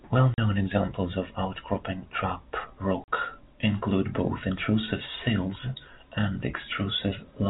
Well-known examples of outcropping trap rock include both intrusive sills and extrusive